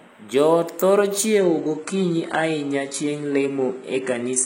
Joot thoro chiewo gokinyi ahinya chieng' lemo e kanisni